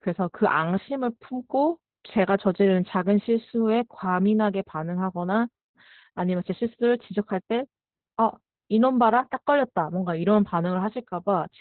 그래서 그 앙심을 품고 제가 저지르는 작은 실수에 과민하게 반응하거나 아니면 제 실수를 지적할 때 어 이놈 봐라, 딱 걸렸다. 뭔가 이런 반응을 하실까 봐